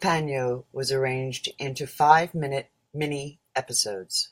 Panyo was arranged into five-minute mini episodes.